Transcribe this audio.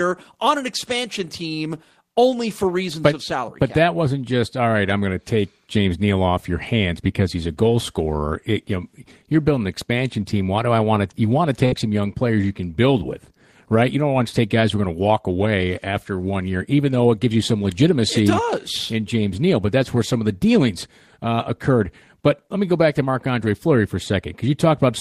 on an expansion team only for reasons but, of salary. But cap. that wasn't just all right. I'm going to take James Neal off your hands because he's a goal scorer. It, you know, you're building an expansion team. Why do I want to? You want to take some young players you can build with right? You don't want to take guys who are going to walk away after one year, even though it gives you some legitimacy in James Neal. But that's where some of the dealings uh, occurred. But let me go back to Marc Andre Fleury for a second, because you talked about